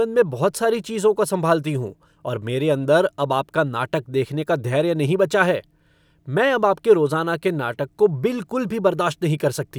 में बहुत सारी चीजों को संभालती हूँ और मेरे अंदर अब आपका नाटक देखने का धैर्य नहीं बचा है। मैं अब आपके रोज़ाना के नाटक को बिलकुल भी बर्दाश्त नहीं कर सकती।